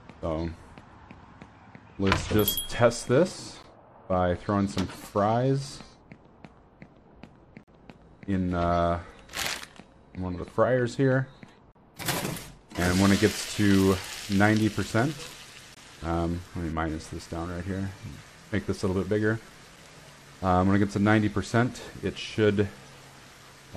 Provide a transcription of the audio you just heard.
So let's just test this by throwing some fries in uh, one of the fryers here. And when it gets to 90%, um, let me minus this down right here. Make this a little bit bigger. Um, when it gets to 90%, it should